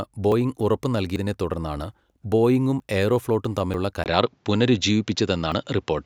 Boeing ഉറപ്പ് നൽകിയതിനെ തുടർന്നാണ് ബോയിംഗും എയ്റോഫ്ലോട്ടും തമ്മിലുള്ള കരാർ പുനരുജ്ജീവിപ്പിച്ചതെന്നാണ് റിപ്പോർട്ട്.